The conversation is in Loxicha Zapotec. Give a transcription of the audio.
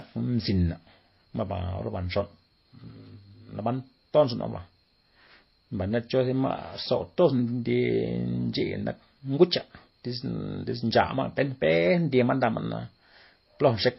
nak mzina ma'ba orba nxon nnn- naban toz ma'ba, mbay na cho zi ma' zou toz ndye ncheya' nak ngucha', lis lis ncha ma' pen pen ndyema' ndama' na poja nxek